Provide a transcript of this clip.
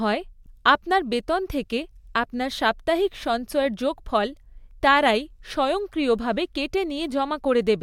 হয়, আপনার বেতন থেকে আপনার সাপ্তাহিক সঞ্চয়ের যোগফল তারাই স্বয়ংক্রিয়ভাবে কেটে নিয়ে জমা করে দেবে।